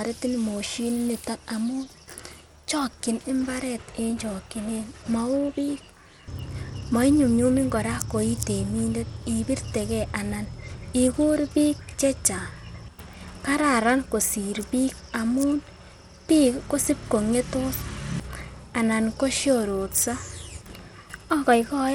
kotoretin moshinit niton amun chokin imbaret en chokinet mou bik moinyumnyumin koraa koitemindet ibirtegee ana ikur bik chechang .Kararan kosir bik, bik kosib kongetos anan koshororso, ogoigoe